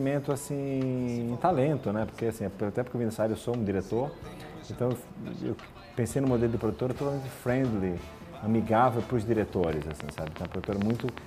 assim em talento, né? Porque assim, até porque eu o Vinicius eu sou um diretor, então eu pensei no modelo de produtora totalmente friendly, amigável para os diretores, assim, sabe? Então, é uma produtora muito